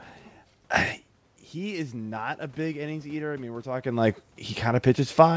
he is not a big innings eater. I mean, we're talking like he kind of pitches